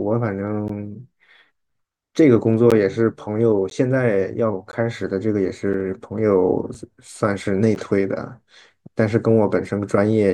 我反正这个工作也是朋友，现在要开始的这个也是朋友算是内推的，但是跟我本身专业